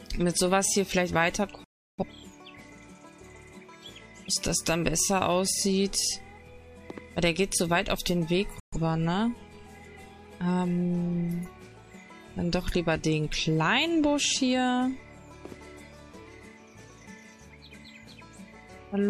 mit sowas hier vielleicht weiterkommen. Dass das dann besser aussieht. Aber der geht so weit auf den Weg rüber, ne? Ähm, dann doch lieber den kleinen Busch hier.